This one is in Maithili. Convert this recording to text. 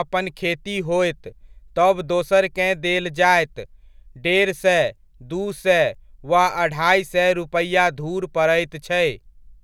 अपन खेती होयत तब दोसरकेँ देल जायत, डेढ़ सए, दू सए वा अढ़ाइ सए रुपैआ धूर पड़ैत छै।